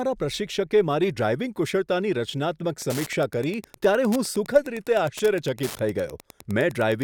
મારા પ્રશિક્ષકે મારી ડ્રાઇવિંગ કુશળતાની રચનાત્મક સમીક્ષા કરી ત્યારે હું સુખદ રીતે આશ્ચર્યચકિત થઈ ગયો. મેં ડ્રાઇવિંગની